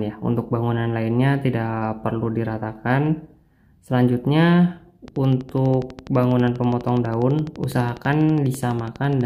ya untuk bangunan lainnya tidak perlu diratakan selanjutnya untuk bangunan pemotong daun usahakan disamakan